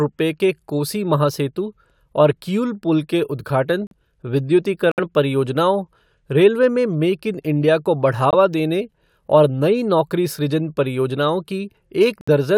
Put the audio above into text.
रुपये के कोसी महासेतु और किऊल पुल के उद्घाटन, विद्युतीकरण परियोजनाओं, रेलवे में मेक इन इंडिया को बढ़ावा देने और नई नौकरी सृजन परियोजनाओं की एक दर्जन